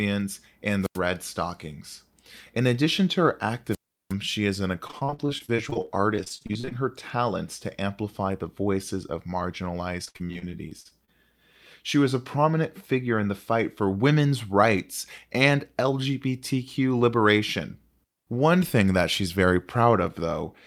and Redstockings. In addition to her activism, she is an accomplished visual artist using her talents to amplify the voices of marginalized communities. She was a prominent figure in the fight for women's rights and LGBTQ liberation. One thing that she's very proud of, though,